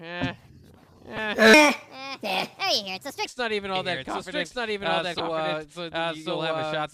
Eh. Eh. Uh. Eh, yeah. There you hear it. So Strick's not even all that confident. Uh, so uh, so th- you'll have a shot